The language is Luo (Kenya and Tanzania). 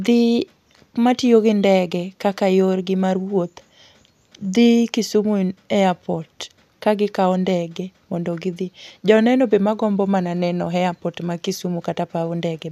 dhi, matiyogi ndege kaka yorgi mar wuoth, dhi Kisumu Airport ka gikao ndege mondo gi dhi. Joneno be magombo mana neno airport ma Kisumu kata paw ndege